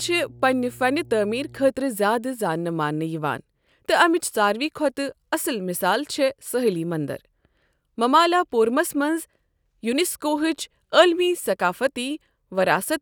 چھِ پنٛنہِ فنِہ تعمیٖرٕ خٲطرٕ زیادٕ زانٛنہٕ مانٛنہٕ یوان، تہٕ امِچ ساروٕے کھۄتہٕ اصل مثال چھےٚ سٲحلی منٛدر، مَمالاپوٗرمس منٛز یُنٮ۪سکوہٕچ عالمی ثقافتی وراثتٕچ